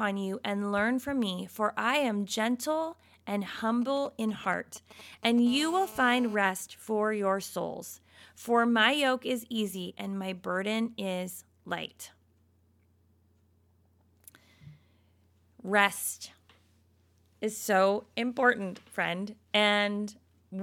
you and learn from me, for I am gentle and humble in heart, and you will find rest for your souls. For my yoke is easy and my burden is light. Rest is so important, friend. And